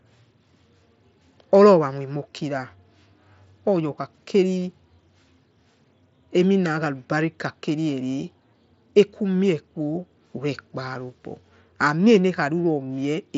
oramoimokira oya okha keri aruba rikah keriere ekumiekpo urekpa robo amie enekharuromie